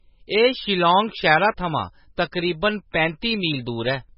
एह्‌‌ शिल्लाँग शैह्‌रा थमां तकरीबन पैंती मील दूर ऐ।